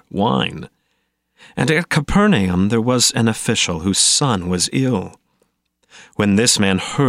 wine. And at Capernaum there was an official whose son was ill. When this man heard